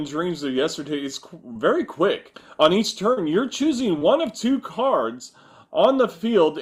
Dreams of Yesterday is very quick. On each turn, you're choosing one of two cards on the field